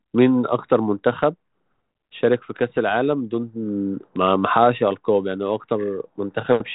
مين أكتر منتخب شارك في كأس العالم دون ما ما حققش ألقاب يعني هو أكتر منتخب